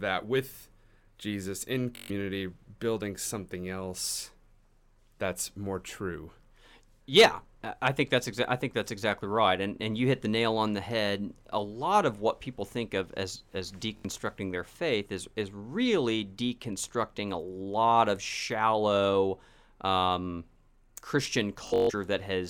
that, with Jesus in community, building something else that's more true. Yeah, I think that's exa- I think that's exactly right, and and you hit the nail on the head. A lot of what people think of as as deconstructing their faith is is really deconstructing a lot of shallow um, Christian culture that has